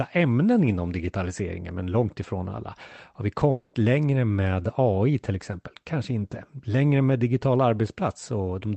ämnen inom digitaliseringen, men långt ifrån alla. Har vi kommit längre med AI till exempel? Kanske inte. Längre med digital arbetsplats och de